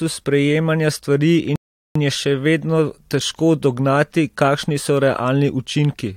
sprejemanja stvari in je še vedno težko dognati, kakšni so realni učinki.